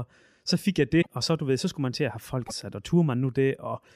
så fik jeg det. Og så, du ved, så skulle man til at have folk ansat, og turde man nu det, og